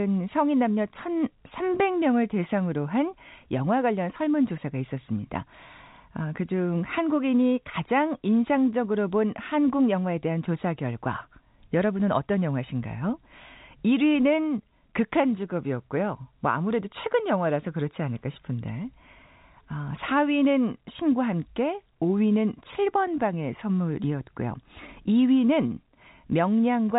성인 남녀 1,300명을 대상으로 한 영화 관련 설문조사가 있었습니다. 아, 그중 한국인이 가장 인상적으로 본 한국 영화에 대한 조사 결과 여러분은 어떤 영화신가요? 1위는 극한 직업이었고요. 뭐 아무래도 최근 영화라서 그렇지 않을까 싶은데. 아, 4위는 신과 함께, 5위는 7번 방의 선물이었고요. 2위는 명량과